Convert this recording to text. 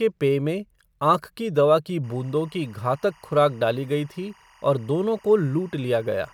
के पेय में आँख की दवा की बूंदों की घातक खुराक डाली गई थी और दोनों को लूट लिया गया।